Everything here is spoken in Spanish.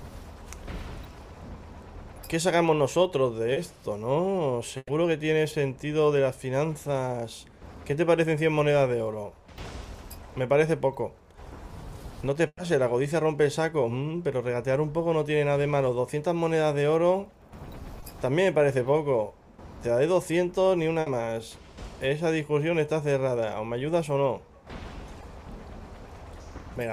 ¿Qué sacamos nosotros de esto, no? Seguro que tiene sentido de las finanzas ¿Qué te parecen 100 monedas de oro? Me parece poco. No te pases, la codicia rompe el saco. Mm, pero regatear un poco no tiene nada de malo. 200 monedas de oro también me parece poco. Te de 200 ni una más. Esa discusión está cerrada. ¿O me ayudas o no? Venga,